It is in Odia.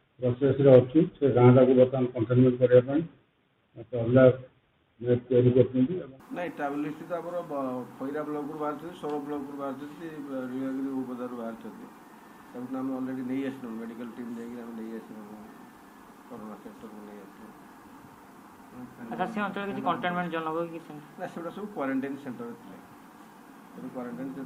ପ୍ରୋସେସ୍ରେ ଅଛୁ ସେ ଗାଁଟାକୁ ବର୍ତ୍ତମାନ କଣ୍ଟେନମେଣ୍ଟ କରିବା ପାଇଁ ତହବିଲଦାର ନାଇଁ করছেন ନାଇଁ ତ ଆମର ଖଇରା ବ୍ଲକରୁ ବାହାରିଛନ୍ତି ସୋର ବ୍ଲକରୁ ବାହାରିଛନ୍ତି ନୀଳଗିରି ଉପଦାରୁ ବାହାରିଛନ୍ତି ତାକୁ ଆମେ ଅଲରେଡ଼ି ନେଇ ଆସିଲୁଣି ମେଡ଼ିକାଲ ଟିମ୍ ଯାଇକି ଆମେ ନେଇ ଆସିଲୁ କରୋନା ସେକ୍ଟରକୁ ନେଇ ଆସିଲୁ ସେ ଅଞ୍ଚଳରେ କିଛି କଣ୍ଟେନମେଣ୍ଟ ଜୋନ୍ କି ନା ସେଗୁଡ଼ା ସବୁ କ୍ୱାରେଣ୍ଟାଇନ୍ ସେଣ୍ଟରରେ ଥିଲେ ତେଣୁ କ୍ୱାରେଣ୍ଟାଇନ୍